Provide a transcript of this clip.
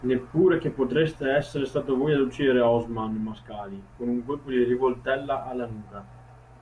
Neppure che potreste esser stato voi ad uccidere Osman Mascali con un colpo di rivoltella alla nuca.